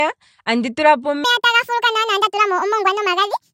andi tulapo omeya taga fuluka nawa nawa nda tulamo omongwa nomagadhi,